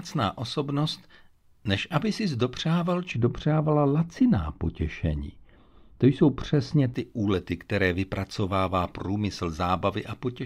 vzácná osobnost, než aby si dopřával či dopřávala laciná potěšení. To jsou přesně ty úlety, které vypracovává průmysl zábavy a